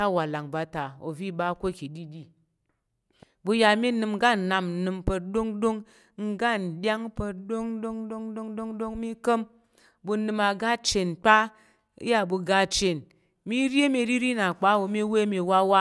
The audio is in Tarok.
awalang va ta uva̱ ɓa ko ki ɗi ɓu ya mí nəm nga nnap nnəm pa̱ ɗongɗong. Ngga nɗyang pa ɗongɗong ɗongɗong ɗongɗong mí ka̱m. Ɓu nəm aga chen kpa i ya ɓu ga achen mí ri iya̱m iriri na kpa mí wa iya̱m iwawa